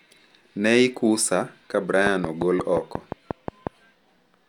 ne Ikusa ka Brian ogol oko.